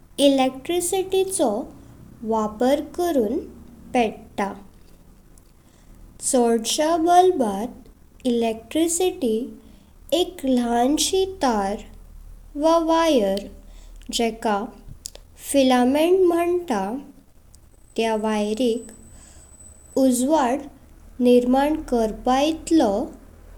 Electricity चो वापर करून पेट्टा। चडशा बल्बात इलेक्ट्रिसिटी एक ल्हांशी तार वा वायर, जेका फिलामेंट म्हंता त्यां वायर'इक उजवाड निर्माण करपाक इतलो